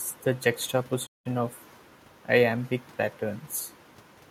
the juxtaposition of iambic patterns.